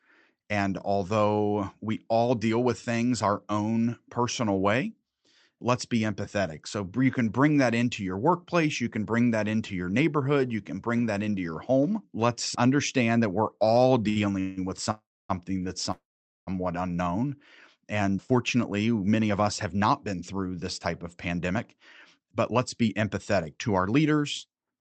And although we all deal with things our own personal way, let's be empathetic. So you can bring that into your workplace, you can bring that into your neighborhood, you can bring that into your home. Let's understand that we're all dealing with something that's somewhat unknown. And fortunately, many of us have not been through this type of pandemic. But let's be empathetic to our leaders,